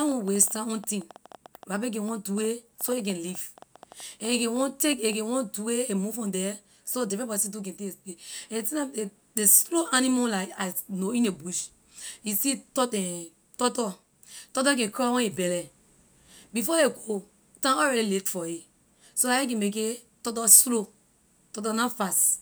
want waste time on thing rabbit can want do it so a can leave and a can want take a can want do it a move from the so different person too can take a space ley thing na ley ley slow animal la I know in ley bush you ser tur- turtle, turtle can crow on a belleh before ley go time already late for a so la a can make it turtle slow turtle na fast.